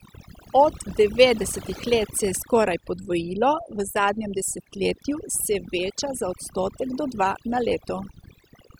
Od devetdesetih let se je skoraj podvojilo, v zadnjem desetletju se veča za odstotek do dva na leto.